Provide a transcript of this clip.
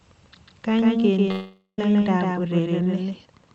Kaay kendene laindab urerenet